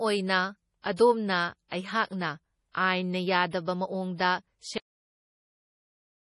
ꯑꯣꯏꯅ ꯑꯗꯣꯝꯅ ꯑꯩꯍꯥꯛꯅ ꯑꯥꯏꯟꯅ ꯌꯥꯗꯕ ꯃꯑꯣꯡꯗ